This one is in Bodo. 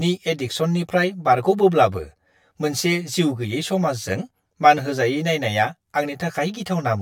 एड्डिकसननिफ्राय बारग'बोब्लाबो मोनसे जिउ-गैयै समाजजों मानहोजायै नायनाया आंनि थाखाय गिथावनामोन!